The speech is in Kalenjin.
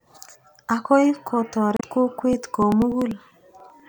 Akoi kotoret kokwet ko mukul.